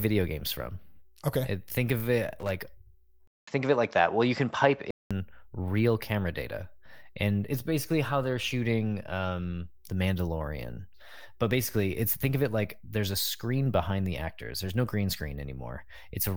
video games from. Okay. It, think of it like think of it like that. Well, you can pipe in real camera data, and it's basically how they're shooting. Um, the Mandalorian. But basically, it's think of it like there's a screen behind the actors. There's no green screen anymore. It's a